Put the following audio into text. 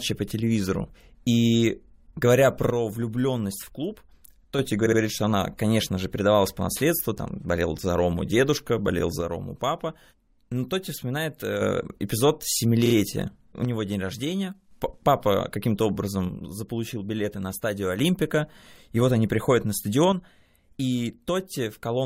по телевизору. И говоря про влюбленность в клуб, Тоти говорит, что она, конечно же, передавалась по наследству, там болел за Рому дедушка, болел за Рому папа. Но Тоти вспоминает э, эпизод семилетия. У него день рождения, папа каким-то образом заполучил билеты на стадию Олимпика, и вот они приходят на стадион – и Тотти в колонке